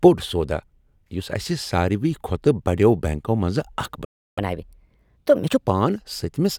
بوٚڈ سودا یس اسہ ساروٕے کھۄتہٕ بڈیو بنٛکو منٛز اکھ بناوِ تہٕ مےٚ چھ پان سٔتۍمس